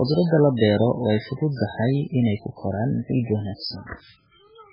Khudradda la beero way fududahay inay ku koraan ciid wanaagsan.